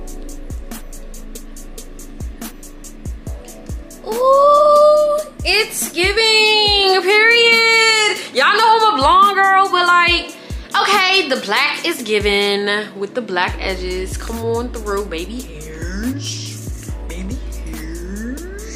Ooh, it's giving like, okay, the black is given with the black edges. Come on through, baby hairs. Baby hairs.